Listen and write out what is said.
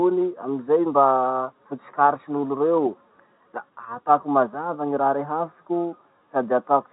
amizay mba hotsikaritrin'olo reo. La atako mazava gny raha rehafiko sady ataoko-